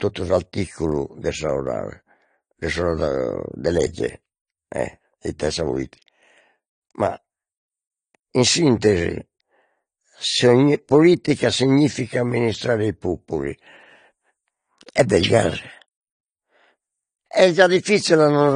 totu s'articulu de sa 'odale de sa 'oda de legge e it'est sa politica, ma in sintesi politica significat amministrare i popoli ed est gasi, est già diffizzile a nos